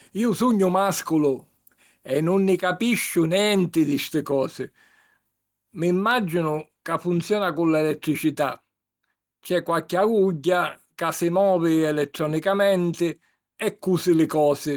Iu sugnu màsculu e nun nni capisciu nenti di sti cosi. Mi mmàginu ca funziona cu l'elettricità, c'è qualchi agugghia ca si movi elettronicamenti e cusi li cosi.